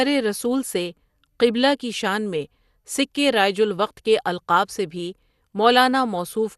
ممبررسولؐ سے قبلہ کی شان میں سکّے رائج الوقت کے القاب سے بھی مولانا موصوف